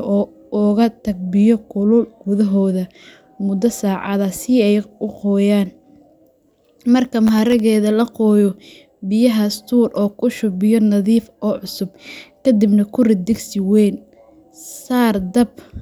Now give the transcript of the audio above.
oo uga tag biyo kulul gudahooda muddo saacad ah si ay u qoyaan. Marka maharageyda la qooyo, biyahaas tuur oo ku shub biyo nadiif ah oo cusub, kadibna ku rid digsi weyn. Saar dab